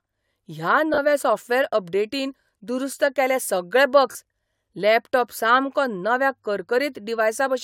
ह्या नव्या सॉफ्टवेअर अपडेटीन दुरुस्त केले सगळे बग्स. लॅपटॉप सामको नव्या करकरीत डिव्हायसाभशेन